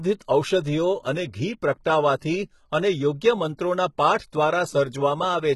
ઔષધિઓ અને ઘી પ્રગટાવવાથી અને યોગ્ય મંત્રોના પાઠ દ્વારા સર્જવામાં આવે